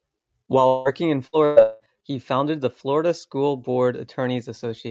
While working in Florida, he founded the Florida School Board Attorney's